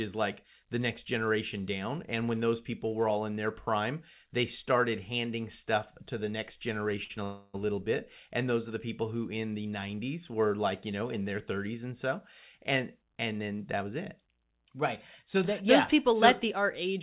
is like the next generation down. And when those people were all in their prime, they started handing stuff to the next generation a little bit. And those are the people who in the 90s were like, you know, in their 30s and so. And and then that was it. Right. So that yeah. those people so, let the art age